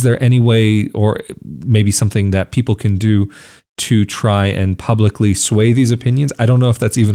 there any way, or maybe something that people can do to try and publicly sway these opinions? I don't know if that's even